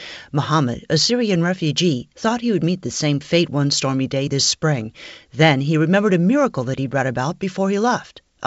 Mohammed, a Syrian refugee, thought he would meet the same fate one stormy day this spring. Then he remembered a miracle that he'd read about before he left.